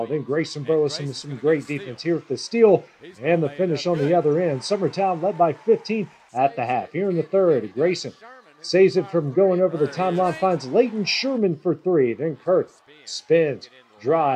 Then Grayson Burleson with some great defense here with the steal and the finish on the other end. Summertown led by 15 at the half. Here in the third, Grayson saves it from going over the timeline, finds Leighton Sherman for three. Then Kirk spins, drives,